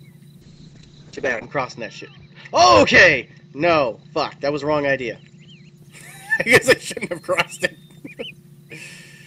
Too bad I'm crossing that shit. Okay! No. Fuck, that was wrong idea. I guess I shouldn't have crossed it.